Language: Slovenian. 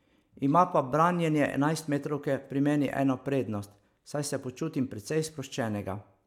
Ima pa branjenje enajstmetrovke pri meni eno prednost, saj se počutim precej sproščenega.